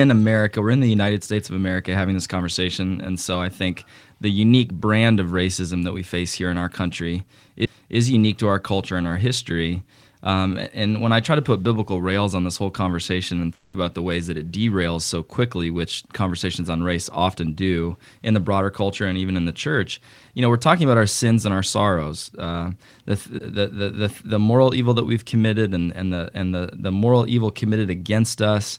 America, we're in the United States of America having this conversation. And so I think the unique brand of racism that we face here in our country is unique to our culture and our history. Um, and when I try to put biblical rails on this whole conversation and about the ways that it derails so quickly, which conversations on race often do in the broader culture and even in the church, you know, we're talking about our sins and our sorrows, uh, the, the, the, the, the moral evil that we've committed and, and, the, and the, the moral evil committed against us.